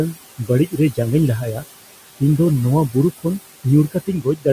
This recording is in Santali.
ᱵᱟᱹᱲᱤᱡ ᱨᱮ ᱡᱟᱸᱜᱟᱧ ᱞᱟᱦᱟᱭᱟ, ᱤᱧ ᱫᱚ ᱱᱚᱶᱟ ᱵᱩᱨᱩ ᱠᱷᱚᱱ ᱧᱩᱨ ᱠᱟᱛᱮᱧ ᱜᱚᱡ